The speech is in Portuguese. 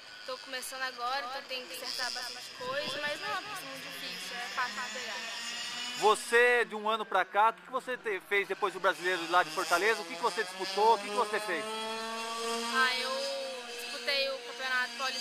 Estou começando agora, então tenho que acertar bastante coisa, mas não é uma pista muito difícil, é fácil de pegar. Você, de um ano para cá, o que você fez depois do brasileiro lá de Fortaleza? O que você disputou? O que você fez? Ah, eu disputei o Campeonato Paulista